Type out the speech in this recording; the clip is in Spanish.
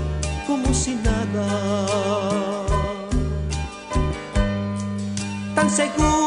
como si nada. Tan